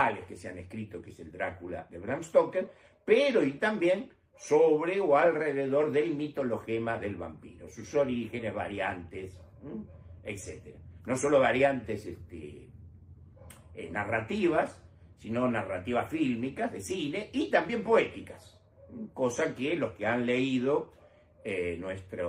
que se han escrito, que es el Drácula de Bram Stoker, pero y también sobre o alrededor del mitologema del vampiro, sus orígenes, variantes, etc. No solo variantes este, eh, narrativas, sino narrativas fílmicas, de cine, y también poéticas, cosa que los que han leído eh, nuestro